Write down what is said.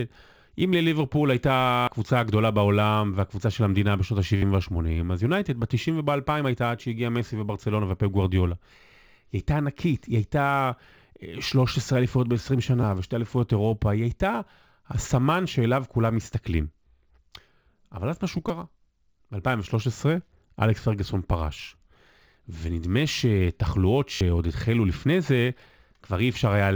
אם לליברפול הייתה הקבוצה הגדולה בעולם והקבוצה של המדינה בשנות ה-70 וה-80, אז יונייטד ב-90 וב-2000 הייתה עד שהגיע מסי וברצלונה ופה גוורדיולה. היא הייתה ענקית, היא הייתה 13 אה, אליפויות ב-20 שנה ושתי אליפויות אירופה, היא הייתה הסמן שאליו כולם מסתכלים. אבל אז משהו קרה. ב-2013 אלכס פרגסון פרש. ונדמה שתחלואות שעוד התחלו לפני זה, כבר אי אפשר היה